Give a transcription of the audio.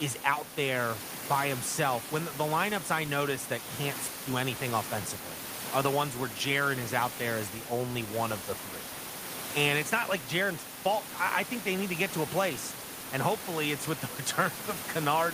is out there by himself. When the, the lineups I notice that can't do anything offensively are the ones where Jaren is out there as the only one of the three. And it's not like Jaren's fault. I, I think they need to get to a place, and hopefully it's with the return of Kennard